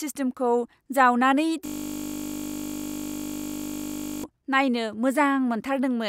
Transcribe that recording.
सिस्टेमखौ जावनानै नायनो मोजां मोनथारदोंमोन!